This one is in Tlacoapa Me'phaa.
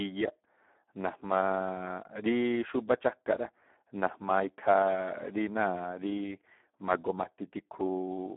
iyaꞌ, namaa ríí xúbá chákaꞌ rá najmaa ikhaa rí náa̱ rí magoo ma̱ti tikhuu